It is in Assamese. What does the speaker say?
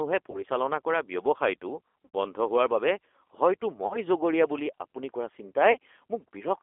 মানুহে পৰিচালনা কৰা ব্যৱসায়টো বন্ধ হোৱাৰ বাবে হয়তো মই জগৰীয়া বুলি আপুনি কৰা চিন্তাই মোক বিৰক্ত